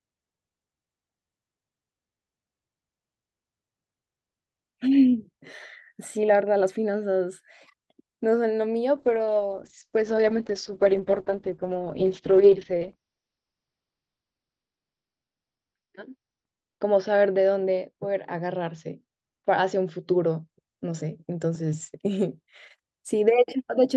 Sí, la verdad, las finanzas no son lo mío, pero s- pues obviamente es súper importante como instruirse como saber de dónde poder agarrarse pa- hacia un futuro, no sé. Entonces, sí, de hecho, de hecho